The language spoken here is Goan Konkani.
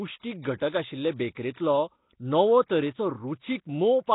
पुश्टीक घटक आशिल्ले बेकरींतलो नवो तरेचो रुचीक मोव